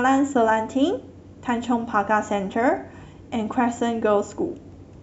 Jalan Selanting Tanjong Pagar Center and Crescent Girls' School